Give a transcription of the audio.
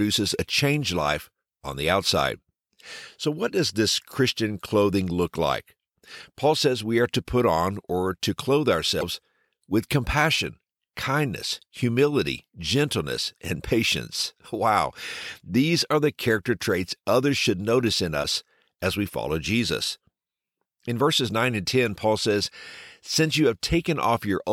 produces a changed life on the outside. So what does this Christian clothing look like? Paul says we are to put on or to clothe ourselves with compassion, kindness, humility, gentleness, and patience. Wow. These are the character traits others should notice in us as we follow Jesus. In verses 9 and 10, Paul says, Since you have taken off your